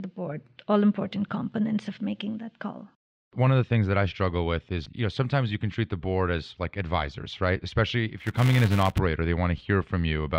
the board, all important components of making that call. One of the things that I struggle with is, you know, sometimes you can treat the board as like advisors, right? Especially if you're coming in as an operator, they want to hear from you